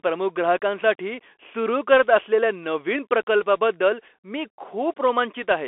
प्रमुख ग्राहकांसाठी सुरू करत असलेल्या नवीन प्रकल्पाबद्दल मी खूप रोमांचित आहे.